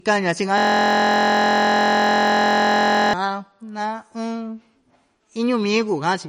ikaña chikaꞌa‑chi kaꞌan naa ɨɨn iñu mii kuu kaꞌan‑chi